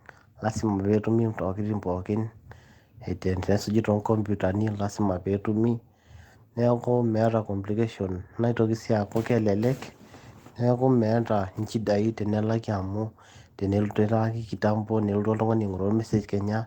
lasima peetumi intokitin pookin tenesuji toonkompyutani lasima peetumi neeku meeta complication naitoki sii aaku kelelek neeku meeta inchidai tenelaki amu tenelaki kitambo nelotu oltung'ani aing'uraa or message naa